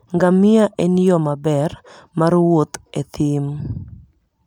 Ngamia en yo maber mar wuoth e thim.